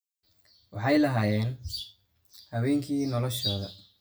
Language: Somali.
"Waxay lahaayeen habeenkii noloshooda."